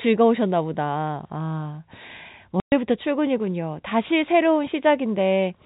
즐거우셨나 보다. 아, 월요일부터 출근이군요. 다시 새로운 시작인데